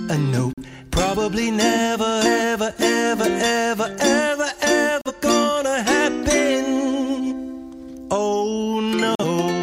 ever, ever